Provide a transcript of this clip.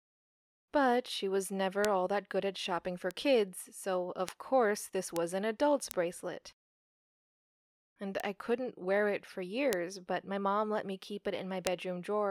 But she was never all that good at shopping for kids, so of course this was an adult's bracelet. And I couldn't wear it for years, but my mom let me keep it in my bedroom drawer